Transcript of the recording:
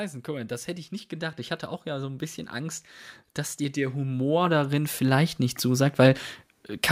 heißen. Guck mal, das hätte ich nicht gedacht. Ich hatte auch ja so ein bisschen Angst, dass dir der Humor darin vielleicht nicht zusagt, weil äh, kann